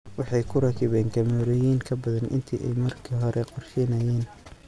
Waxay ku rakibeen kaamerooyin ka badan intii ay markii hore qorsheynayeen.